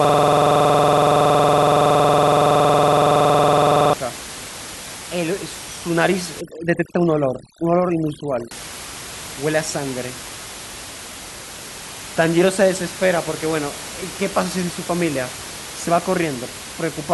cerca, él- su nariz eh, detecta un olor, un olor inusual, huele a sangre. Tanjiro se desespera porque, bueno, eh, ¿qué pasa si es de su familia? Se va corriendo, preocupado,